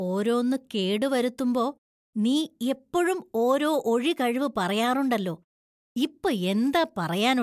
ഓരോന്ന് കേടുവരുത്തുമ്പോ നീ എപ്പോഴും ഒരോ ഒഴികഴിവു പറയാറുണ്ടല്ലോ. ഇപ്പോ എന്താ പറയാനുള്ളത്